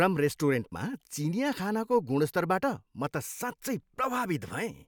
Drum रेस्टुरेन्टमा चिनियाँ खानाको गुणस्तरबाट म त साँच्चै प्रभावित भएँ।